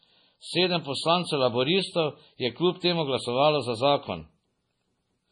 Sedem poslancev laburistov je kljub temu glasovalo za zakon.